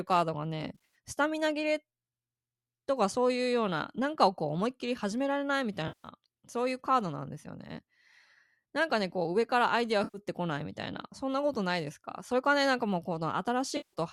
カードがね、スタミナ切れとかそういうような、なんかをこう思いっきり始められないみたな、そういうカードなんですよね。なんかね、こう上からアイデアってこないみたいな、そんなことないですかそれかね、なんかもうこの新しいとを